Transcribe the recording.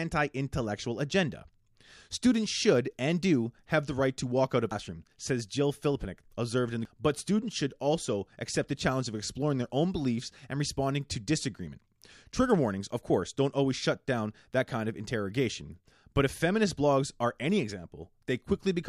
anti intellectual agenda. Students should and do have the right to walk out of classroom, says Jill Filipovic, observed in The But students should also accept the challenge of exploring their own beliefs and responding to disagreement. Trigger warnings, of course, don't always shut down that kind of interrogation. But if feminist blogs are any example, they quickly become